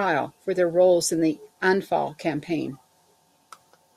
trial for their roles in the Anfal campaign.